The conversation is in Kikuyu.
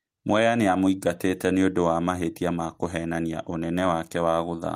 Mwea nĩemũingateti nĩundo wa mahetia ma kuhenania unene wake wa gũthama